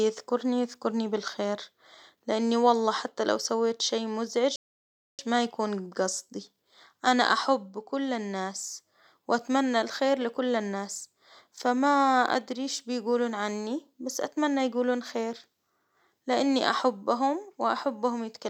يذكرني يذكرني بالخير، لإني والله حتى لو سويت شيء مزعج ما يكون قصدي، أنا أحب كل الناس، وأتمنى الخير لكل الناس، فما أدري إيش بيقولون عني، بس أتمنى يقولون خير، لإني أحبهم وأحبهم